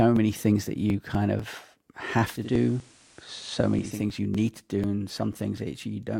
many things that you kind of have to do, so many things you need to do, and some things that you don't